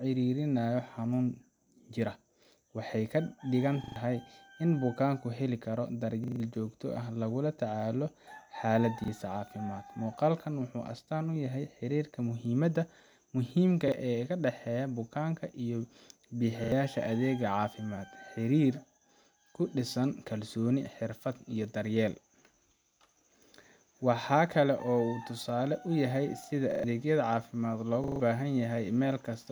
ciriirinayo xanuun jira, waxay ka dhigan tahay in bukaanku heli karo daryeel joogto ah oo lagula tacaalayo xaaladdiisa caafimaad. Muuqaalkani wuxuu astaan u yahay xiriirka muhiimka ah ee u dhexeeya bukaanka iyo bixiyaha adeegga caafimaadka xiriir ku dhisan kalsooni, xirfad, iyo daryeel. Waxa kale oo uu tusaale u yahay sida adeegyada caafimaad loogu baahan yahay meel kasta.